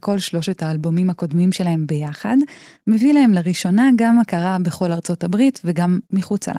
מכל שלושת האלבומים הקודמים שלהם ביחד, מביא להם לראשונה גם הכרה בכל ארצות הברית וגם מחוצה לה.